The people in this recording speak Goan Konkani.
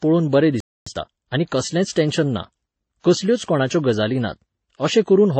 पळोवन बरें दिसता, आनी कसलेंच टॅन्शन ना, कसल्योच कोणाच्यो गजाली नात, अशें करुन